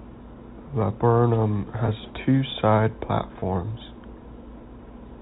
Laburnum has two side platforms.